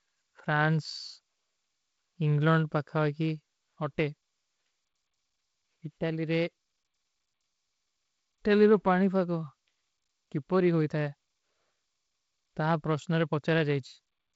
ସରଲ ହୋତେ ହୈ।